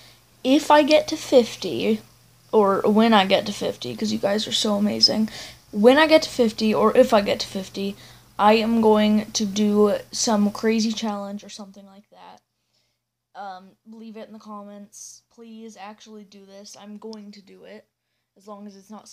If I get to 50, or when I get to 50, because you guys are so amazing, when I get to 50, or if I get to 50, I am going to do some crazy challenge or something like that. Um, leave it in the comments. Please actually do this. I'm going to do it, as long as it's not